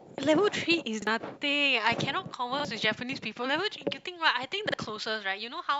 level three is nothing I cannot converse with Japanese people level three getting what I think the closest right you know how